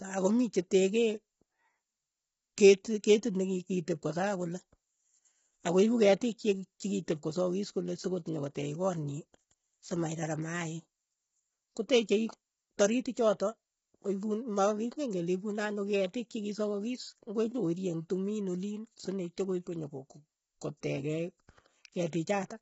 ako mii che tekee ket- ketiit ne ki- ki- kitep kosakan kole, ako ipu ketiik chiik chikitep kosakis kole sokot nyokoteech koot nyi si ma irara mayaik, koteche taritichotok koipuun making'en kole ipune ano ketiik chi kisokokiis, koi konyokoirye eng' tumiin oliin sinaitya koiip nyoko ko- kotekee ketiichotok,